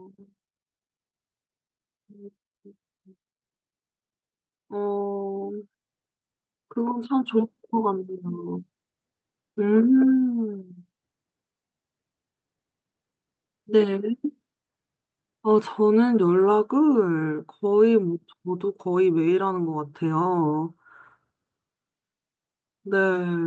어, 그건 참 좋을 것 같네요. 음, 네. 어, 저는 연락을 거의, 뭐, 저도 거의 매일 하는 것 같아요. 네.